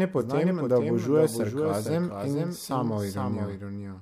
Znan je po tem, da obožuje sarkazem in samoironijo.